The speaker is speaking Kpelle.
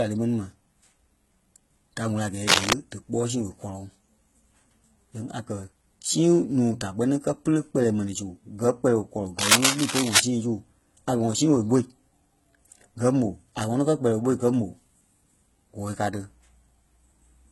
la le mɛni ma da wɛ̀li a gɛɛ dí díkpɔɔi sii woo kɔ́lɔŋ nyiŋi a kɛ̀ sii núu da kpɛni kɛ́ pɛ́lɛ kpɛlɛɛ mɛni su gɛ̀ kpɛlɛɛ woo kɔlɔŋ gɛ ŋɔnɔ li pôlu ŋɔ sii su a kɛ́ ŋɔ sii woo ɓôi gɛ mò a gɛ ŋɔnɔ gɛ kpɛlɛɛ woo ɓôi gɛ mò gɔɔ ka tí.